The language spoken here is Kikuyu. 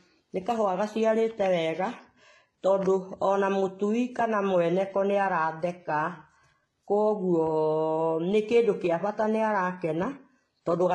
nĩkahũa gaciarĩte wega tondũ ona mũtui kana mwene ko nĩ aratheka kũogũo nĩ kĩndũ gĩa bata nĩarakena tondũ